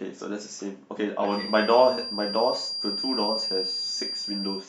so that's the same our my door my doors the two doors has six windows